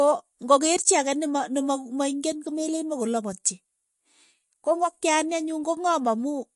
ngokeer chii ake ne ma- ma- ma ingen ko meleen ma kolapatchi, ko ingokchani anyun ko ng'am amu